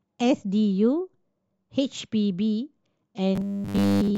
S D U H P B and B B